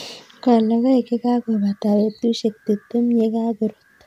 Kol logoek ye kakopata petushek tiptem ye kakorut